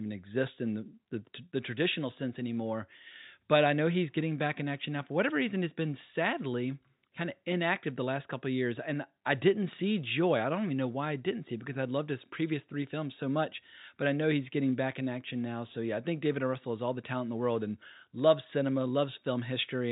even exist in the the, the traditional sense anymore but i know he's getting back in action now for whatever reason it's been sadly kind of inactive the last couple years, and I didn't see Joy. I don't even know why I didn't see it because I loved his previous three films so much. But I know he's getting back in action now. So yeah, I think David O. Russell has all the talent in the world and loves cinema, loves film history,